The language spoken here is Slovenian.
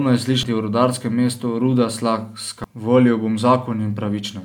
je slišati v rudarskem mestu Ruda Slaska: 'Volil bom Zakon in pravičnost.